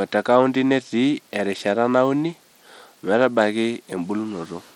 te kaunti netii erishata nauni ometabaiki ebulunoto.